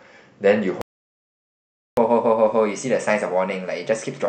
then you hold hold hold hold hold you see the signs of warning like it just keeps